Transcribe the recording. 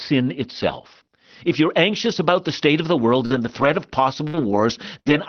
sin itself. If you're anxious about the state of the world and the threat of possible wars, then